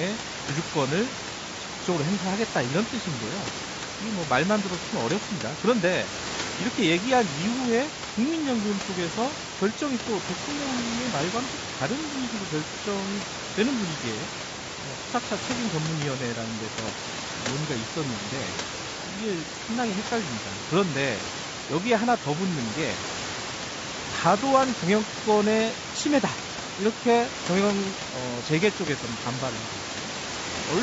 주주권을 적극적으로 행사하겠다 이런 뜻인데요. 이게 뭐 말만 들어도 좀 어렵습니다. 그런데 이렇게 얘기한 이후에 국민연금 쪽에서 결정이 또 대통령의 말과는 좀 다른 분위기로 결정이 되는 분위기예요. 어, 수탁차 책임 전문위원회라는 데서 어, 논의가 있었는데 이게 상당히 헷갈립니다. 그런데 여기에 하나 더 붙는 게 과도한 경영권의 침해다. 이렇게 경영 어, 재계 쪽에서는 반발을 하고 있고요.